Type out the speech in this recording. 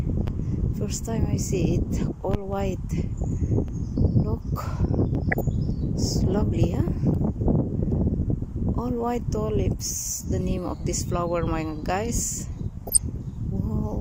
First time I see it, all white. Look, it's lovely, huh? All white tulips, the name of this flower, my guys.